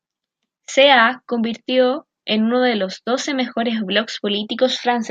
Se ha convirtió en uno de los doce mejores blogs políticos